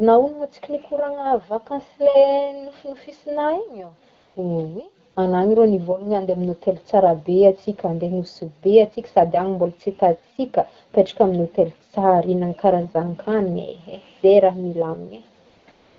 Azognao hognogno atsika nikoragna vakansy le le nofinofisigna igny ôh, oh hoy agna rô nivolagna ande amin'ny hotely tsara be atsika, ande Nosy Be antsika, sady any mbola tsitatsika, mipetraka amin'ny hotely tsara, ihignagna karazankagnigny e he ze raha milamigna e.